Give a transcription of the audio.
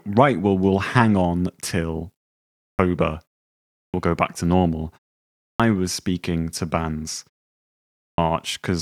right well we'll hang on till october will go back to normal i was speaking to bands March because